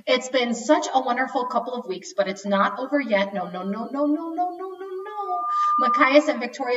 It's been such a wonderful couple of weeks, but it's not over yet. No, no, no, no, no, no, no, no, no. Macias and Victoria